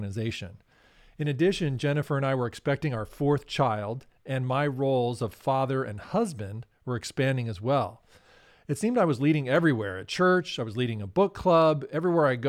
organization. In addition, Jennifer and I were expecting our fourth child, and my roles of father and husband were expanding as well it seemed I was leading everywhere at church, I was leading a book club, everywhere I